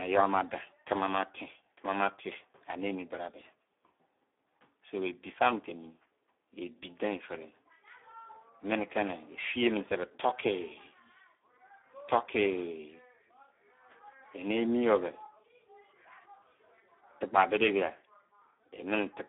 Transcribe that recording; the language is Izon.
kimi ama da kimi ama tin. Eni emi yo be toki toki eni emi yo be. Tukpa bo de bia. Emini